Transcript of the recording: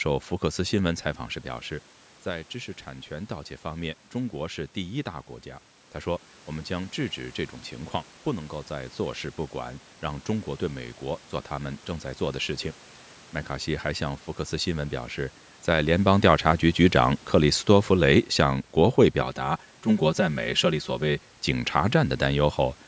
受福克斯新闻采访时表示，在知识产权盗窃方面，中国是第一大国家。他说：“我们将制止这种情况，不能够再坐视不管，让中国对美国做他们正在做的事情。”麦卡锡还向福克斯新闻表示。在联邦调查局局长克里斯托弗雷向国会表达中国在美设立所谓“警察站”的担忧后，